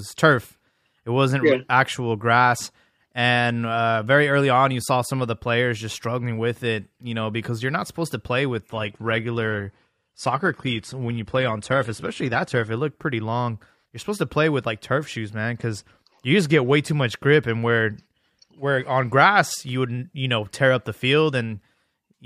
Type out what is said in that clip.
turf. It wasn't yeah. actual grass. And uh, very early on, you saw some of the players just struggling with it, you know, because you're not supposed to play with like regular soccer cleats when you play on turf, especially that turf. It looked pretty long. You're supposed to play with like turf shoes, man, because you just get way too much grip, and where where on grass you would you know tear up the field and